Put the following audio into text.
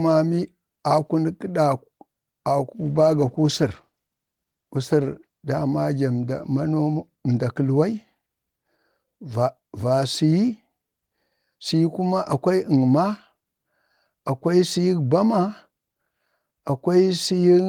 pukumami a da, akuk bagak kwasər wusər dama jamda jamdak kalwaiva siyi, kuma akwai siyin